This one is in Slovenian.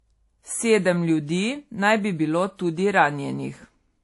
Sedem ljudi naj bi bilo tudi ranjenih.